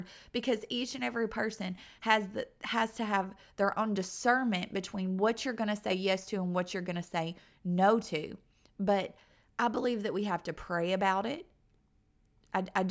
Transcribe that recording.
because each and every person has the has to have their own discernment between what you're going to say yes to and what you're going to say no to. But I believe that we have to pray about it. I, I